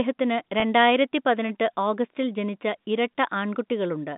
അദ്ദേഹത്തിന് രണ്ടായിരത്തിപതിനെട്ട് ഓഗസ്റ്റിൽ ജനിച്ച ഇരട്ട ആൺകുട്ടികളുണ്ട്.